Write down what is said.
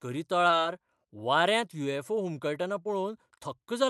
तळार वाऱ्यांत U. F. O. हुमकळटना पळोवन थक्क जालां